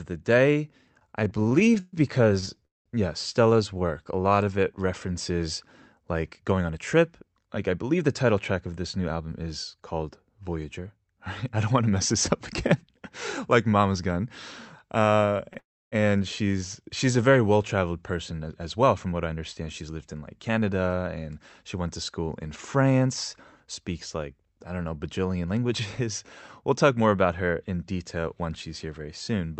the day. I believe because, yeah, Stella's work, a lot of it references like going on a trip. Like, I believe the title track of this new album is called Voyager. I don't want to mess this up again, like Mama's Gun. Uh, and she's she's a very well traveled person as well, from what I understand. She's lived in like Canada, and she went to school in France, speaks like I don't know, bajillion languages. we'll talk more about her in detail once she's here very soon.